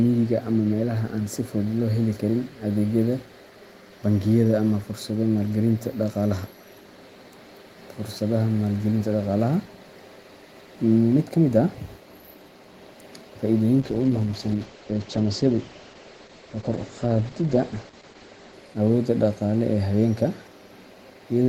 miyiga ama meelaha aan si fudud loo heli karin adeegyada bangiyada ama fursadaha maalgelinta dhaqaalaha. Mid ka mid ah faa'iidooyinka ugu muhiimsan ee chamas-yadu waa kor u qaadidda awoodda dhaqaale ee haweenka. Iyadoo